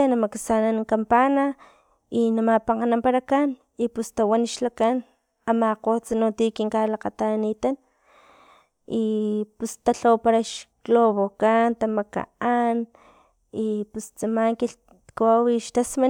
na makasanan kampana i namapankganaparakan i pus tawan xlakan, amakgotsa no tin kinkalakgatayanitan pus talhawapara xglobokan, tamakaan, ipus tsama kilht kawau xtasmanitat